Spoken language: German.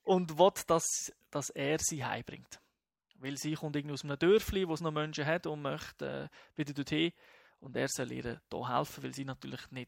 und will, dass, dass er sie heimbringt. Weil sie kommt irgendwie aus einem Dörfli, wo es noch Menschen hat und möchte äh, wieder dorthin. Und er soll ihr hier helfen, weil sie natürlich nicht